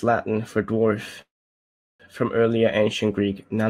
Latin for "dwarf", from earlier Ancient Greek